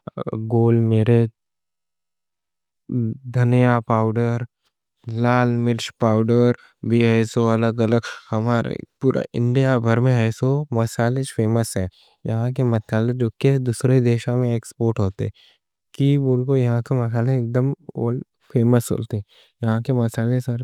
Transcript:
گول مرچ، دھنیا پاؤڈر، لال مرچ پاؤڈر، الائچی۔ ہمارے پورا انڈیا بھر میں یہ مصالحے فیمس ہیں۔ یہاں کے مصالحے جو کہ دوسرے دیسوں میں ایکسپورٹ ہوتے۔ یہ سب ہم